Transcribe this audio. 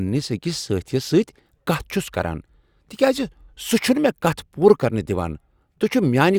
پننس أکس سٲتھیس سۭتۍ کتھ چھس کران تکیاز سہ چھنہٕ مےٚ کتھ پوٗرٕ کرنہٕ دوان تہٕ چھ میانِہ